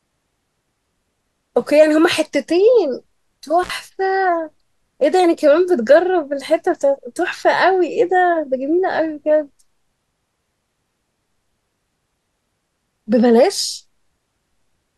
اوكي يعني هما حتتين تحفه ايه ده يعني كمان بتجرب الحته بتاعت تحفه قوي ايه ده ده جميله قوي بجد ببلاش